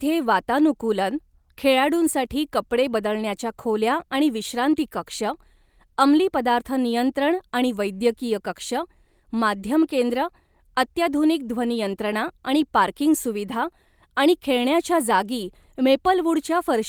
वातानुकूलन, खेळाडूंसाठी कपडे बदलण्याच्या खोल्या आणि विश्रांतीकक्ष, अमली पदार्थ नियंत्रण आणि वैद्यकीय कक्ष, माध्यम केंद्र, अत्याधुनिक ध्वनियंत्रणा आणि पार्किंग सुविधा आणि खेळण्याच्या जागी मेपलवुडच्या